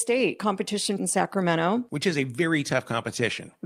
State competition in Sacramento, which is a very tough competition.